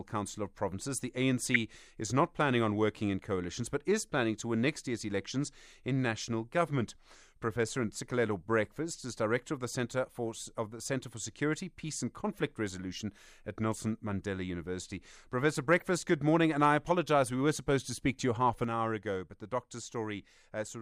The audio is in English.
Council of Provinces the ANC is not planning on working in coalitions, but is planning to win next year's elections in national government. Professor Ntsikelelo Breakfast is director of the Center for of the Center for Security, Peace and Conflict Resolution at Nelson Mandela University. Professor Breakfast, good morning, and I apologize. We were supposed to speak to you half an hour ago, but the doctor's story uh, sort